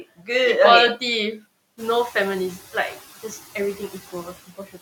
equality no feminism like just everything equal people should